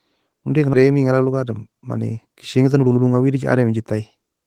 onday creamga creami enga alg log adem manie, keshaenjikan nolo nologana weadi adem en geta